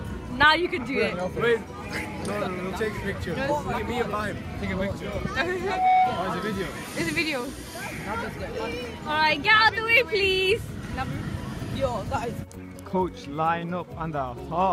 he? Now you can do it. Wait. No, no, no, take a picture. Give me a vibe. Take a picture. oh, it's a video. It's a video. Alright, get out of the way, please. Yo, guys. Coach, line up and out. Oh